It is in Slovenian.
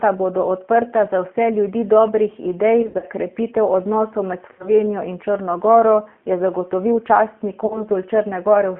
bodo odprta za vse ljudi dobrih idej za krepitev odnosov med Slovenijo in Črno goro, je zagotovil častni konzul Črne gore v